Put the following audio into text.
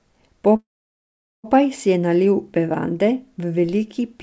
Popaj si je nalil bevande v veliki